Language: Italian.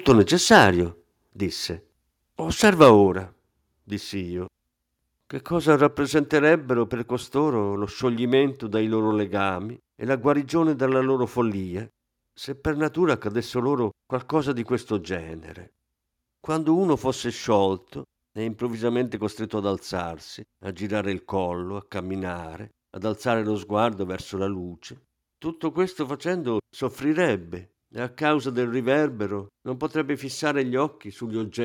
necessario, disse. Osserva ora, dissi io, che cosa rappresenterebbero per costoro lo scioglimento dai loro legami e la guarigione dalla loro follia se per natura accadesse loro qualcosa di questo genere. Quando uno fosse sciolto e improvvisamente costretto ad alzarsi, a girare il collo, a camminare, ad alzare lo sguardo verso la luce, tutto questo facendo soffrirebbe e a causa del riverbero non potrebbe fissare gli occhi sugli